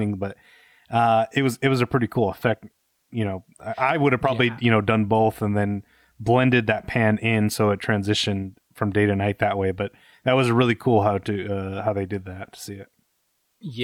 but uh, it was it was a pretty cool effect. You know, I would have probably yeah. you know done both and then blended that pan in so it transitioned from day to night that way. But that was really cool how to uh, how they did that to see it.